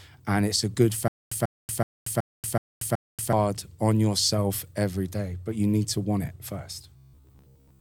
And it's a good hard on yourself every day, but you need to want it first.